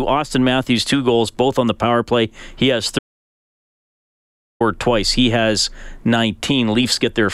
Auston Matthews, two goals, both on the power play. He has scored twice. He has 19. Leafs get their